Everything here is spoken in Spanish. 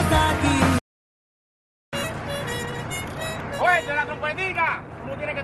aquí. Oye, de la trompetica, tú tienes que